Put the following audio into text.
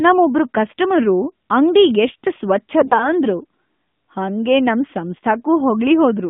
ನಂ ಒಬ್ರು ಕಸ್ಟಮರ್ರು ಅಂಗ್ಡಿ ಎಷ್ಟ್ ಸ್ವಚ್ಛದ ಅಂದ್ರು, ಹಂಗೆ ನಮ್‌ ಸಂಸ್ಥಾಕ್ಕೂ ಹೊಗಳಿಹೋದ್ರು.